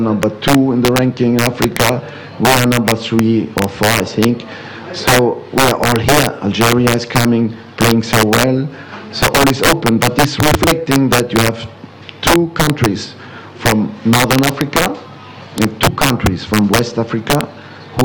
number two in the ranking in Africa, we are number three or four, I think. So we are all here. Algeria is coming, playing so well. So all is open, but it's reflecting that you have two countries from Northern Africa and two countries from West Africa who